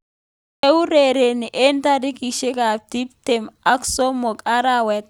Cheurereni eng tarikishek ab tip tem ak somok arawet